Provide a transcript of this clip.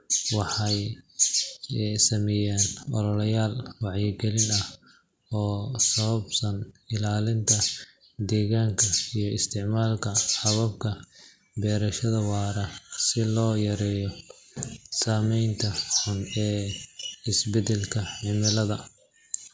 waxay sameeyaan ololeyaal wacyigelin ah oo ku saabsan ilaalinta deegaanka iyo isticmaalka hababka beerashada waara si loo yareeyo saameynta xun ee isbeddelka cimilada.